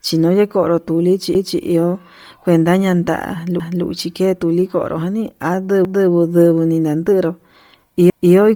chiyunre konro tuche chi iho kuenta uyanda luchi keturi, kodo ndi'a ndungu ndugu ndero iho